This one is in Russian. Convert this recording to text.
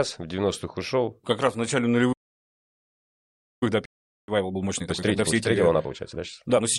раз, в 90-х ушел. Как раз в начале нулевых, да, первый ревайвал был мощный. То такой, есть третий, все эти... третья э, волна получается, да, сейчас? Да, но